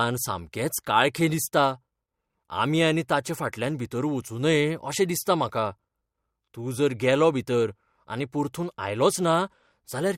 सामकेंच काळखें दिसता. आमी आनी ताचे फाटल्यान भितर वचूं नये अशें दिसता म्हाका. तूं जर गेलो भितर आनी परतून आयलोचना जाल्यार